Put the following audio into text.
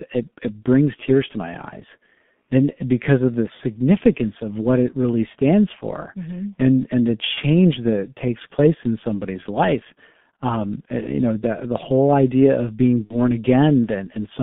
it, it brings tears to my eyes. And because of the significance of what it really stands for mm-hmm. and, and the change that takes place in somebody's life um, eh, you know the the whole idea of being again then and